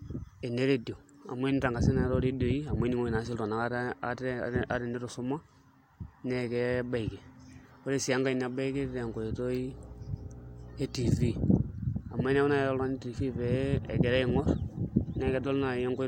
ena redio amu tenitangasai naai tooredioi amu ening'oki naa sii iltung'anak ate ata enitu isuma naa kebaiki ore sii enkae nebaiki tenkoitoi e TV amu eneeku naai iata oltung'ani TV pee egirai aing'orr naa kedol nai enkoitoi